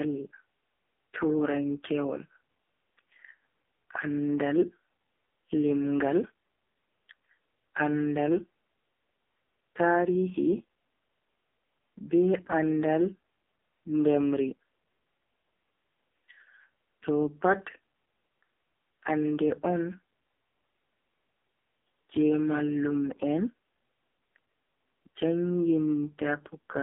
turankewol, andaal limngaal, andaal tirihi be andaal ndemri. Do pat ande on je mallum en janginta